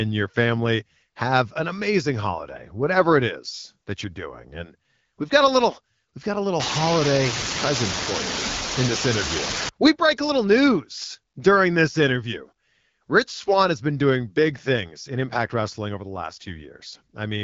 your family have an amazing holiday, whatever it is that you're doing. And we've got a little we've got a little holiday present for you in this interview. We break a little news during this interview. Rich Swann has been doing big things in Impact Wrestling over the last few years. I mean,